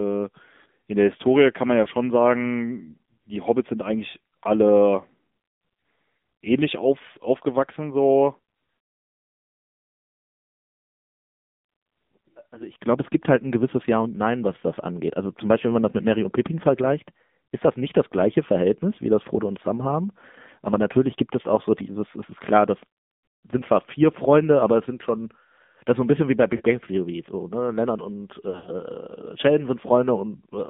in der Historie kann man ja schon sagen, die Hobbits sind eigentlich alle ähnlich auf, aufgewachsen so. Also ich glaube, es gibt halt ein gewisses Ja und Nein, was das angeht. Also zum Beispiel, wenn man das mit Mary und Pippin vergleicht, ist das nicht das gleiche Verhältnis, wie das Frodo und Sam haben. Aber natürlich gibt es auch so dieses, es ist klar, das sind zwar vier Freunde, aber es sind schon, das ist so ein bisschen wie bei Big Bang Theory, so, ne? Leonard und äh, Sheldon sind Freunde und äh,